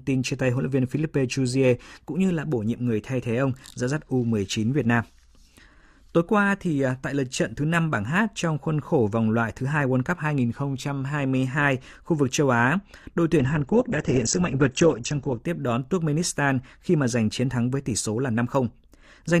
tin chia tay huấn luyện viên Philippe Chuzier cũng như là bổ nhiệm người thay thế ông dẫn dắt U19 Việt Nam. Tối qua thì à, tại lượt trận thứ 5 bảng H trong khuôn khổ vòng loại thứ hai World Cup 2022 khu vực châu Á, đội tuyển Hàn Quốc đã thể hiện sức mạnh vượt trội trong cuộc tiếp đón Turkmenistan khi mà giành chiến thắng với tỷ số là 5-0 Giành